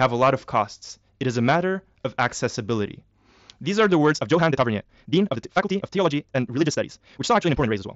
have a lot of costs. It is a matter of accessibility. These are the words of Johan de Tavernier, Dean of the T- Faculty of Theology and Religious Studies, which saw actually an important raise as well.